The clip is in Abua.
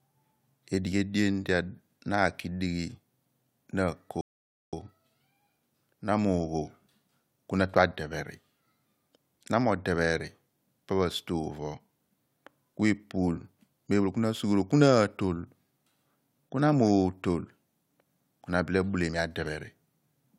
esighi edien di na ka ki dighi ku na ko ku na mo oogho ku na adwpheri sighe anien pho ku na asughuron ku na antol, ku na mootol ku na bulemi adepheri